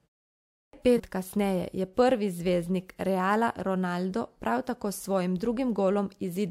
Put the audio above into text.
pet kasneje je prvi zvezdnik Reala Ronaldo, prav tako s svojim drugim golom, izid